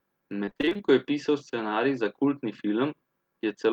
Medtem ko je pisal scenarij za kultni film, je